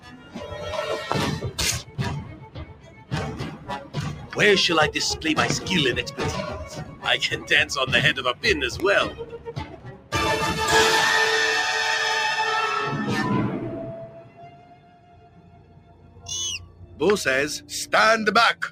Where shall I display my skill and expertise? I can dance on the head of a pin as well. Bo says, stand back